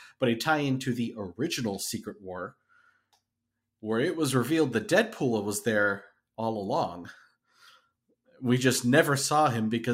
but a tie-in to the original Secret War, where it was revealed that Deadpool was there all along. We just never saw him because